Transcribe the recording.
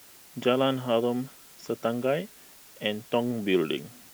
Jalan Harom Setangkai and Tong Building